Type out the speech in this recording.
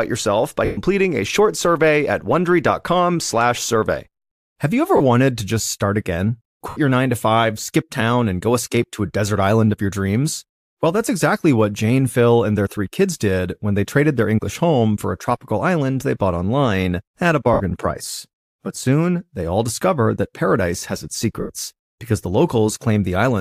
yourself by completing a short survey at slash survey. Have you ever wanted to just start again? Quit your nine to five, skip town, and go escape to a desert island of your dreams? Well, that's exactly what Jane, Phil, and their three kids did when they traded their English home for a tropical island they bought online at a bargain price. But soon, they all discover that paradise has its secrets, because the locals claim the islands